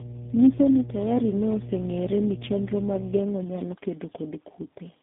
nyiso ni tayari ne oseng'ere ni chenro mag geng'o nyalo kedo kod kute